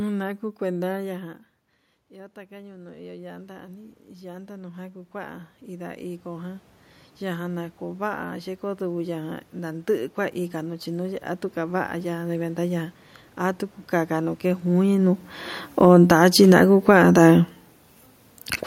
Una ku kuenta yaján ehu takaño ehu tañañi, llanta nuna ku kua inda ingujan yajan nakuva'a yenguu, uduya tuu kua ikanu chinuya yatuka kavaya atuu kakanu ke nguninu otachi nagu kuanta